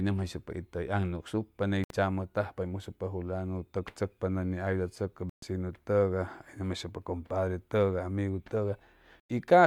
hʉy nʉmjayshucpa hʉy aŋnucsucpa ney tzamʉtajpa hʉy musucpa fulanu tʉk tzʉcpa nʉmi ni ayudachʉcʉ vecinu tʉgay hʉy nʉmjayshucpa compadre tʉgay amigu tʉgay y ca'sa